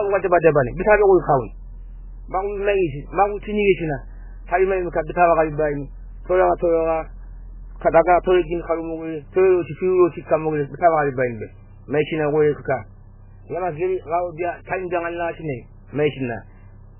ruga debadebani bita vegorikauni maguri tu maigesi maguri tu inigesina tarimarimana bita vaga ribarini torega torega dagara toreginikauri mogeri torerosi fiurosi kika mogeri bita vagaribarini be maigesi goirai kika gia maki geri garo taimi na be ragasini neganai maigesina